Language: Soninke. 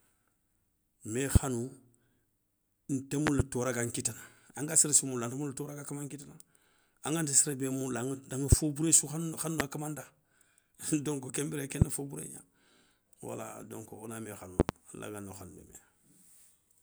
Mé khanou, nta moula tora gan kitana anga séré sou moula anta moula tora ga kama nkitana. Anganta séré bé moula aŋa fo bouré sou khanounou akama nda, donk kénbiré kéni fo bouré gna. Wala donk wona mé khanou ala gano khanoundi mé.